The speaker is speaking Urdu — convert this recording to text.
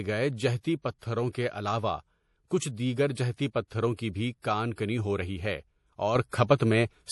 گئے جہتی پتھروں کے علاوہ کچھ دیگر جہتی پتھروں کی بھی کان کنی ہو رہی ہے اور کھپت میں